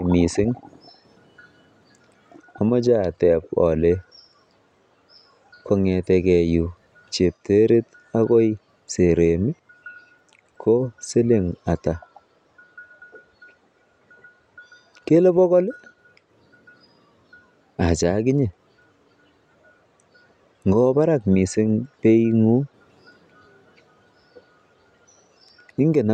missing amoche ateb ale kongeteke yu chepterit akoi sereni ko siling ata ?kele bogol ii! acha akinye ngowo barak missing beingung ,ingen